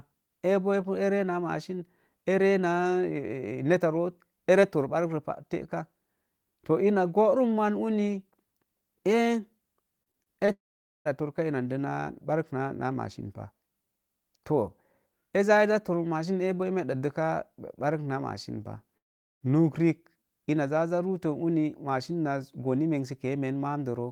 ee pu ee ree naa macin, ee ree naa neta roo ee tpr barro roo teka, to ina burum uni, ee aa torka inan voo bark naa macin pah, too ee zaa ee zaa tor maein, ee boo ee meeda dekka barnaa macin pah, nok riik ina zaa-zaa rooton uni macin naz goni nansika nen mam də rook.